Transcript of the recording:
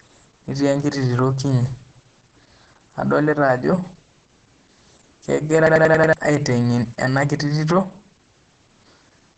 netii enkiti tito kini nadolita ajo kegirae aiteng'en ena titi